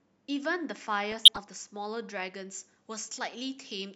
even the fires of the smaller dragons were slightly tamed